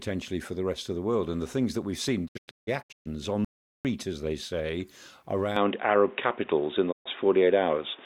potentially for the rest of the world. And the things that we've seen, just the reactions on street, as they say, around Arab capitals in the last 48 hours,